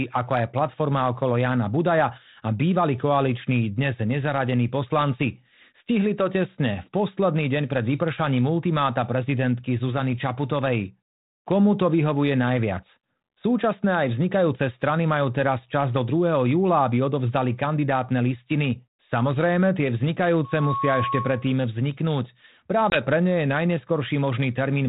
ako aj platforma okolo Jána Budaja a bývalí koaliční, dnes nezaradení poslanci. Stihli to tesne, v posledný deň pred vypršaním ultimáta prezidentky Zuzany Čaputovej. Komu to vyhovuje najviac? Súčasné aj vznikajúce strany majú teraz čas do 2. júla, aby odovzdali kandidátne listiny. Samozrejme, tie vznikajúce musia ešte predtým vzniknúť. Práve pre ne je najneskorší možný termín